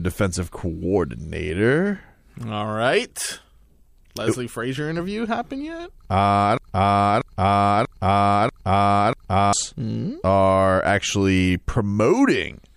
defensive coordinator. All right. Leslie Frazier interview happened yet? Uh, I don't mm-hmm. are actually promoting –